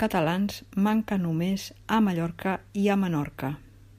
Catalans manca només a Mallorca i a Menorca.